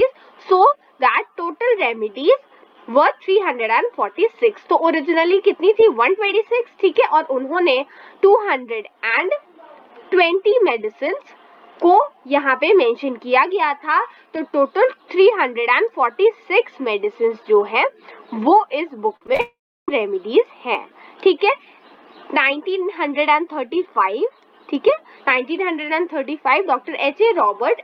so that total remedies worth 346 तो originally कितनी थी 126 ठीक है और उन्होंने 220 मेडिसिन को यहाँ पे मेंशन किया गया था तो टोटल 346 मेडिसिन जो है वो इस बुक में रेमिडीज हैं ठीक है 1935 ठीक है 1935 डॉक्टर एच ए रॉबर्ट